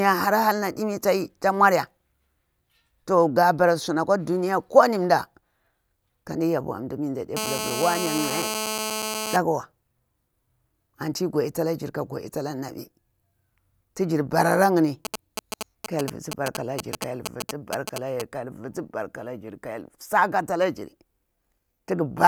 hal na dimi ta nmurya. Toh ga bara sunakwa ɗuniya ko wani nɗah kandi yabon mi ɗadi pala wane. ntsiy bɗaƙawa. Anti guɗita lagir ka guɗita ala naɓi tijir barara ngumi, ƙah hyel visi barka ala jiri kah hyel visi baƙa ala var, ƙah hyel visi barka alah jiri, kah hyel saka ala jiri. Tigu